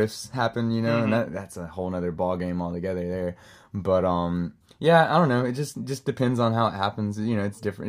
riffs happen, you know, mm-hmm. and that, that's a whole nother ball game altogether there. But um, yeah, I don't know. It just just depends on how it happens. You know, it's different.